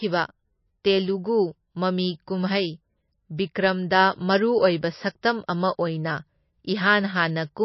ꯇꯦꯂꯨꯒꯨ ꯃꯃꯤꯀꯨꯝꯍꯩ ꯕꯤꯀ꯭ꯔꯝꯗ ꯃꯔꯨꯑꯣꯢꯕ ꯁꯛꯇꯝ ꯑꯃ ꯑꯣꯢꯅ ꯏꯍꯥꯟ ꯍꯥꯟꯅ